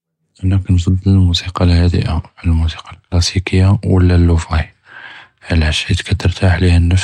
אנא כנפצ׳ל אלמוסיקיא אלהאדיאה עלא אלמוסיקיא אלכּלאסיקיא חית כּתרתאח ליהא א-נפס